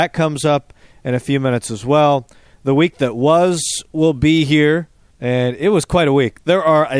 comes up in a few minutes as well. The week that was will be here, and it was quite a week. There are a